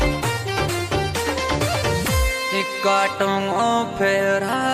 काटों